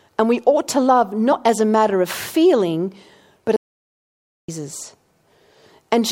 And we ought to love not as a matter of feeling, but Jesus. And